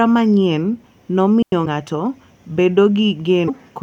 manyienno miyo ng'ato bedo gi geno